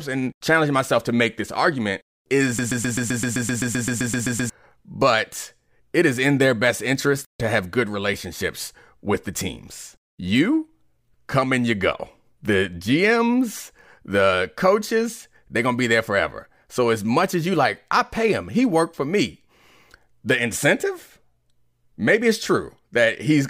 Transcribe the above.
and challenging myself to make this argument is but it is in their best interest to have good relationships with the teams. You come and you go. The GMs, the coaches, they're going to be there forever. So as much as you like, I pay him, he worked for me. The incentive? Maybe it's true that he's